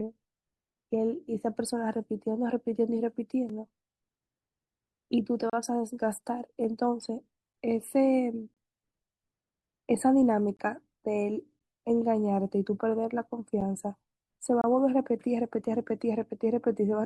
que él- y esa persona repitiendo, repitiendo y repitiendo, y tú te vas a desgastar. Entonces, ese, esa dinámica de él engañarte y tú perder la confianza, se va a volver a repetir, repetir, repetir, repetir, repetir, se va a